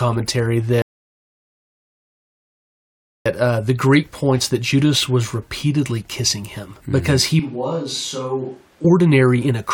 commentary that uh, the Greek points that Judas was repeatedly kissing him mm-hmm. because he was so ordinary in a